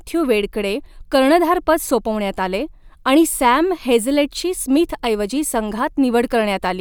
वेडकडे कर्णधारपद सोपवण्यात आले आणि सॅम हेझलेटची स्मिथऐवजी संघात निवड करण्यात आली.